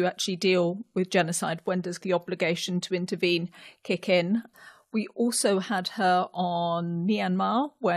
actually deal with genocide? When does the obligation to intervene kick in? We also had her on Myanmar